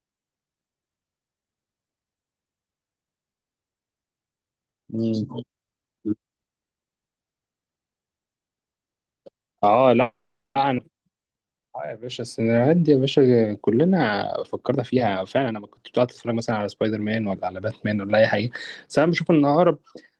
مم. اه لا انا اه يا باشا السيناريوهات دي يا باشا كلنا فكرنا فيها فعلا لما كنت بتقعد تتفرج مثلا على سبايدر مان ولا على باتمان ولا اي حاجه بس انا بشوف ان اقرب